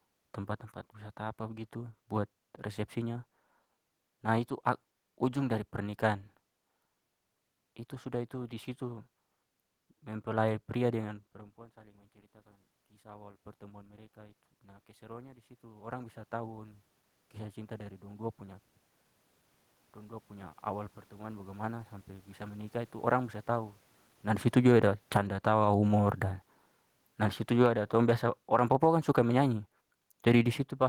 Tempat-tempat wisata apa begitu buat resepsinya. Nah itu ujung dari pernikahan. Itu sudah itu di situ mempelai pria dengan perempuan saling menceritakan kisah awal pertemuan mereka itu. Nah, keseruannya di situ. Orang bisa tahu kisah cinta dari dong dua punya- dong dua punya awal pertemuan. Bagaimana sampai bisa menikah itu orang bisa tahu. Nah, di situ juga ada canda tawa, humor. Nah, di situ juga ada tong biasa- orang papua kan suka menyanyi jadi di situ pasti